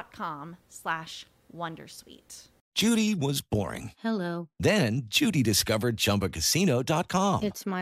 slash Wondersuite. Judy was boring. Hello. Then Judy discovered chumbacasino.com. It's my